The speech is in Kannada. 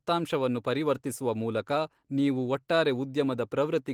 ದತ್ತಾಂಶವನ್ನು ಪರಿವರ್ತಿಸುವ ಮೂಲಕ, ನೀವು ಒಟ್ಟಾರೆ ಉದ್ಯಮದ ಪ್ರವೃತ್ತಿಗಳನ್ನು